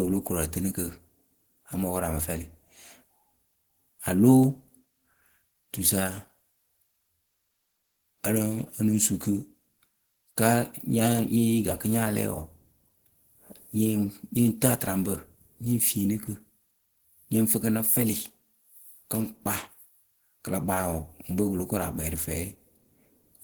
o lóo koru ǝ tɨnɨ kǝ. A mɨ pɔrʊ a mɨ fɛlɩ. Alo tusa,ǝ lǝŋ sukǝ ka nye yee gakɨ nya lɛ wɔɔ, nyǝ ŋ tɨɨ atɨraŋpǝ nyǝ ŋ fieenikǝ nyǝ ŋ fǝ kǝ nɨ fɛlɩ kɨ ŋ kpaa. Kɨ la kpaa wɔɔ, wǝ ŋkpe kɨ lóo koru a kpɛɛ rǝ fɛɛwe